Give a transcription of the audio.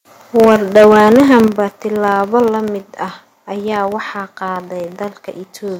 War dhawaanahanba tilaabo la mid ah ayaa waxaa qaaday dalka Itoobiya.